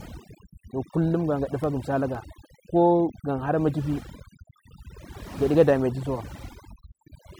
to kulhum nga- nga ndufa nga salanga ko ngan hara mutupi nga di ka dametisawa